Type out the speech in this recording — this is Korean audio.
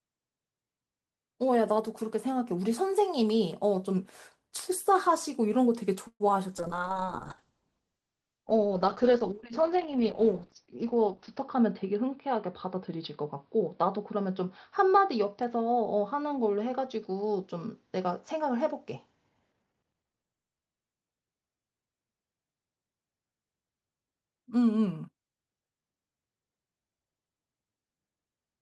어, 야, 나도 그렇게 생각해. 우리 선생님이, 어, 좀, 축사하시고 이런 거 되게 좋아하셨잖아. 어, 나 그래서 우리 선생님이, 어, 이거 부탁하면 되게 흔쾌하게 받아들이실 것 같고, 나도 그러면 좀 한마디 옆에서, 어, 하는 걸로 해가지고, 좀 내가 생각을 해볼게. 응, 응.